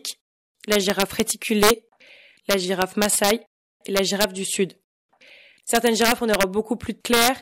la girafe réticulée, la girafe Maasai et la girafe du Sud. Certaines girafes ont des robes beaucoup plus claires,